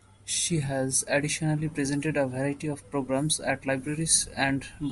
She has additionally presented a variety of programs at libraries and